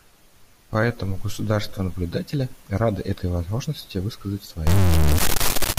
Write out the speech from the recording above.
Поэтому государства-наблюдатели рады этой возможности высказать свои мнения.